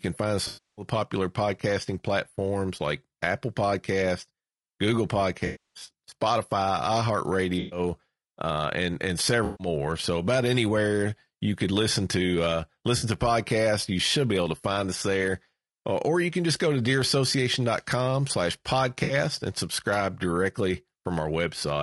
can find us popular podcasting platforms like Apple Podcast, Google Podcasts, Spotify, iHeartRadio, uh, and and several more. So about anywhere you could listen to uh, listen to podcasts, you should be able to find us there. Uh, or you can just go to deerassociation.com slash podcast and subscribe directly from our website.